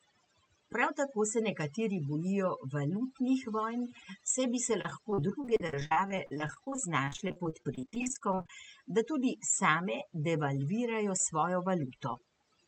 Prav tako se nekateri bojijo valutnih vojn, saj bi se lahko druge države lahko znašle pod pritiskom, da tudi same devalvirajo svojo valuto.